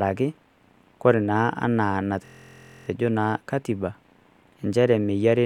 enkaraki Kore naa ana enatejo naa Katiba nchere menare